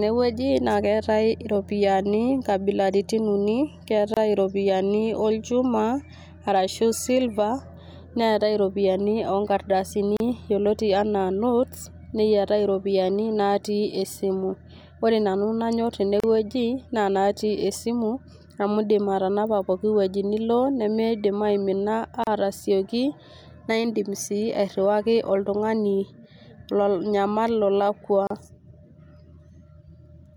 wueji naake eetai iropiani nkabilaritin uni, keetai iropiani olchuma arashu silver, neetai iropiani o nkardasini yioloti enaa notes, neetai iropiani naatii esimu. Ore nanu nanyor tene wueji naa natii esimu amu indim atanapa pooki wueji nilo nemeidim aimina atasioki nae indim sii airiwaki oltung'ani lo lonyamal lolakwa.